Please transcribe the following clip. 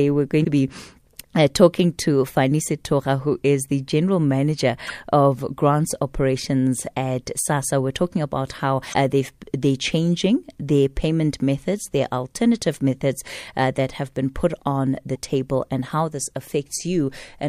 we're going to be uh, talking to Fanie Sethokga, who is the general manager of grants operations at SASSA. We're talking about how uh, they they're changing their payment methods, their alternative methods uh, that have been put on the table, and how this affects you